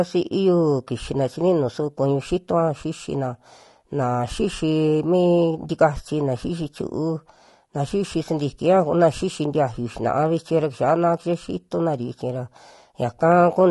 yuvasiyu kixina chi ninu, su kuñu xitu'a xixina, naa xixi mi ntikachi, na xixi chiu'u, na xixi sintiki ñaja kuna xixi ntiayu xina'a vichi ra kixiana kixa xitunari vichi ra, yaka